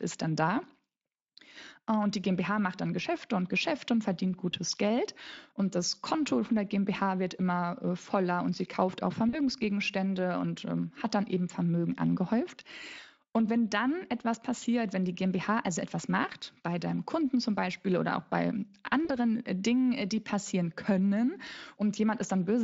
ist dann da. Äh, und die GmbH macht dann Geschäfte und Geschäfte und verdient gutes Geld. Und das Konto von der GmbH wird immer äh, voller und sie kauft auch Vermögensgegenstände und ähm, hat dann eben Vermögen angehäuft. Und wenn dann etwas passiert, wenn die GmbH also etwas macht, bei deinem Kunden zum Beispiel oder auch bei anderen äh, Dingen, äh, die passieren können, und jemand ist dann böse